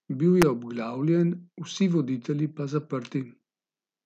Bil je obglavljen, vsi voditelji pa zaprti.